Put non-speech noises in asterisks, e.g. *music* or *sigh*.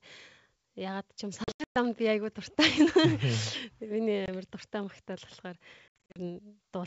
Ягаад ч юм салаа замд би айгүй дуртай. *laughs* Миний амар дуртай магтаал болохоор ер нь